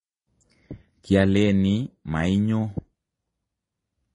kialeni mainyo